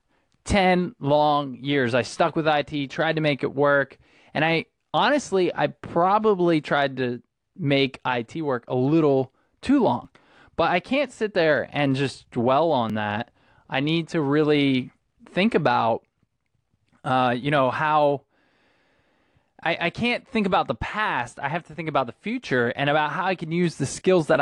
10 long years. I stuck with IT, tried to make it work. And I honestly, I probably tried to make IT work a little too long. But I can't sit there and just dwell on that. I need to really think about, uh, you know, how I, I can't think about the past. I have to think about the future and about how I can use the skills that